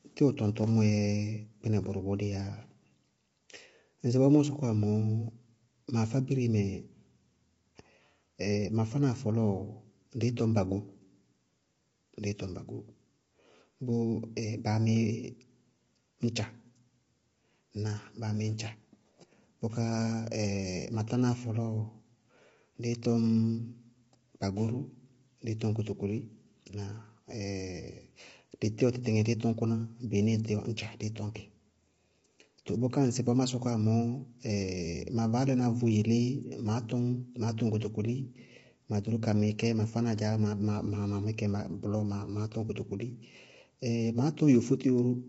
tíwɔ tɔŋtɔñmɔ yɛ kpínɛ bʋrʋ bʋbɔɔɔ yá. Ŋsɩbɔɔ mʋʋ sɔkɔwá mɔɔ mafábíre mɛ, ɛɛɛ mafánáa fɔlɔɔ, dɩí tɔñ bagó, dɩí tɔñ bagó, bʋʋ baá mí ñtcha, ŋnáa? Baá mí ñtcha, bʋká ɛɛɛ matánáa fɔlɔɔ, dɩí tɔñ bagó ró, dɩí tɔñ kotokoli. Ŋnáa? dɩ tíwɔ tɩtɩŋɛ dɩí tɔñ kʋná, beenɛɛ tíwɔ, ñtcha, dɩí tɔñ kɩ, bʋká ŋsɩbɔɔ dí sɔkɔwá mɔɔ, ma vaálaná vʋ yelé maá tɔñ kotokoli, ma ɖoró ka mɩkɛ mafánáa dzaáá mamíkɛ maá tɔñ kotokoli, maá tɔñ yofotíwɔ ró